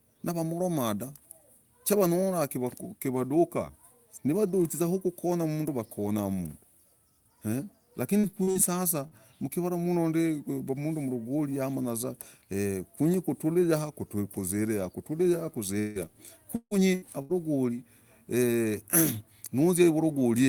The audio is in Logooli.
wamolomaku dahv nawev mserekarii chanyolah kiwadukah niwaduchii kukonyah mnduu wakonyah eeeee lakini kunyii sasa mkivarah mmno mnduu mlogoli amanyii vuzaa kunyii kutr yah kuzir yah kunyii wavaragoli